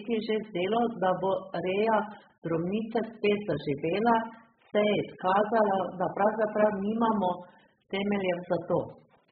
leti že zdelo, da bo reja drobnice spet zaživela, se je izkazalo, da pravzaprav nimamo temeljev za to.